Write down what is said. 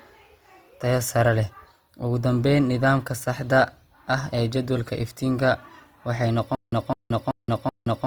tayo sare leh. Ugu dambeyn, nidaaminta saxda ah ee jadwalka iftiinka waxay noqon guusha